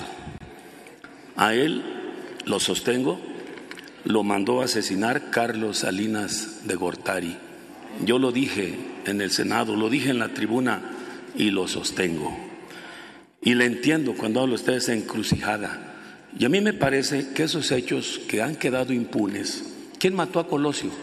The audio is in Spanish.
A él lo sostengo lo mandó a asesinar Carlos Salinas de Gortari. Yo lo dije en el Senado, lo dije en la tribuna y lo sostengo. Y le entiendo cuando hablo ustedes encrucijada. Y a mí me parece que esos hechos que han quedado impunes, ¿quién mató a Colosio?